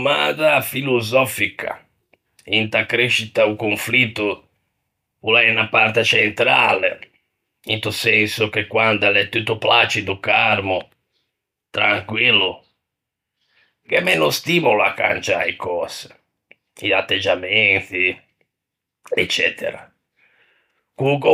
Domanda filosòfica: inta crescita o conflitto o l'é unna parte centrale, into senso che quande l'é tutto placido, carmo, tranquillo, gh'é meno stimolo à cangiâ e cöse, i atteggiamenti, eccetera. Co-o